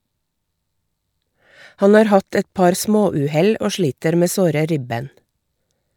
Han har hatt et par småuhell og sliter med såre ribben.